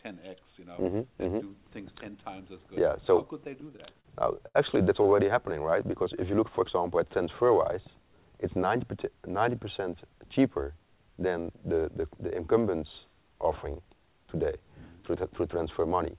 10x, you know, mm -hmm. that mm -hmm. do things 10 times as good. Yeah, so how could they do that? Uh, actually, that's already happening, right? Because if you look, for example, at TransferWise, it's 90 percent cheaper than the, the, the, incumbents offering today mm-hmm. through, through transfer money